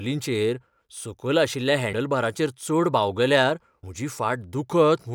सायकलींचेर सकल आशिल्ल्या हँडलबारांचेर चड बावगल्यार म्हजी फाट दुखत